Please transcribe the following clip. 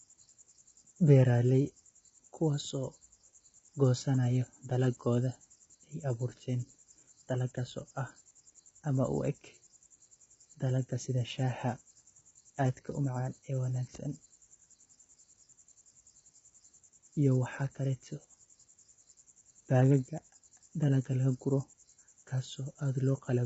beeraley kuwas oo kusanayo bilakotha iyo abuurtan taaso aah amah u eeg balaka setha shaha aatka u macan ee iyo waxakaleeto bagaka dalka lagakuroh kasoo aad loqalabeeye